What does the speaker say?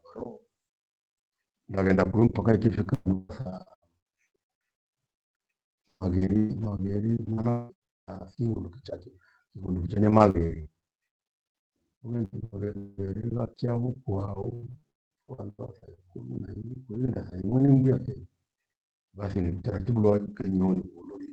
navaroo nagheda kurutuka ikifika handu wathaa, magheri- magheri maana ki- thathiundu kichache kighundu chenye magheri. Niwendi maghe- magheri vakiavoko kohao kwandu wathaikumia na imwi kuinda thaimuni mbwia keyi. Bathi ni utaratibu lua- ikenyi wonyi ulolie